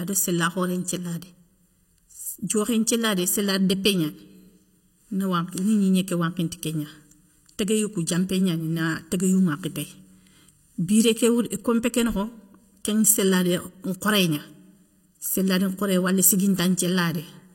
ado séla khoré nthiéladé, diokhé nthiéladé séladé déppé gnani, ni wankhi ni gnigné ké wankhini ti kégna, téguéyou kou dianpé gnani na téguéyou ŋankhi téye. biré ké wour, konpé ké nokho. kéŋ séladé nkhoré gna, séladé nkhoré wala siguinta nthiéladé.